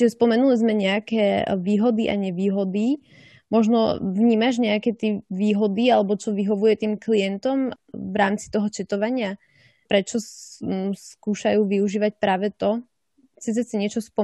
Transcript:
čiže spomenuli sme nejaké výhody a nevýhody. Možno vnímaš nejaké tie výhody alebo čo vyhovuje tým klientom v rámci toho četovania? Prečo skúšajú využívať práve to? Sice si niečo